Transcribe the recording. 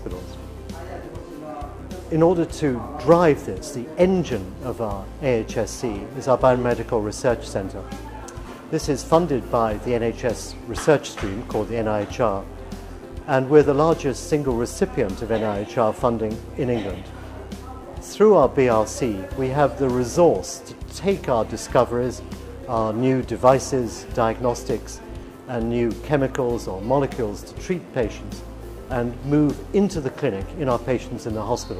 hospitals. In order to drive this, the engine of our AHSC is our Biomedical Research Centre. This is funded by the NHS research stream called the NIHR, and we're the largest single recipient of NIHR funding in England. Through our BRC, we have the resource to take our discoveries are new devices, diagnostics, and new chemicals or molecules to treat patients and move into the clinic in our patients in the hospital.